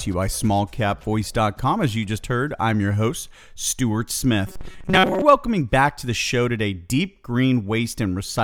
to you by smallcapvoice.com. As you just heard, I'm your host, Stuart Smith. Now, we're welcoming back to the show today Deep Green Waste and